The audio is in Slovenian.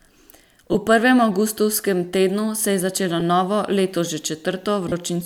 V prvem avgustovskem tednu se je začelo novo, letos že četrto, vročinsko